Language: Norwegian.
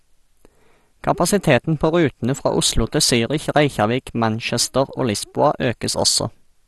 Kapasiteten på rutene fra Oslo til Zürich, Reykjavik, Manchester og Lisboa økes også.